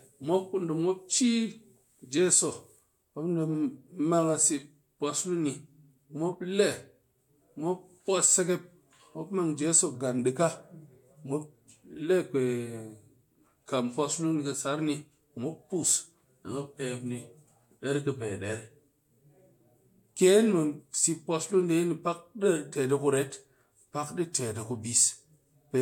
mop ku nde mop chi jeso, mop mang seep puus luu mop mang jeso le di ka mop le kam puus luu ni kɨ sar ni mop puus ni mop ehep ni der ki pe der ken mɨ seep puus luu nde pak di tet a kuret pak a kubis pe